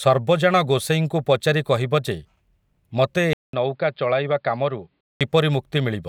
ସର୍ବଜାଣ ଗୋସେଇଁଙ୍କୁ ପଚାରି କହିବ ଯେ, ମତେ ଏ ନଉକା ଚଳାଇବା କାମରୁ, କିପରି ମୁକ୍ତି ମିଳିବ ।